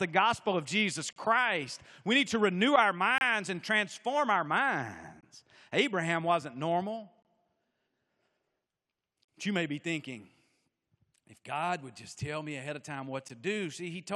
the gospel of Jesus Christ. We need to renew our minds and transform our minds. Abraham wasn't normal. But you may be thinking, if God would just tell me ahead of time what to do. See, he